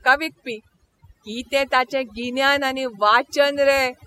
विकपी. कितें ताचें गिन्यान आनी वाचन रे.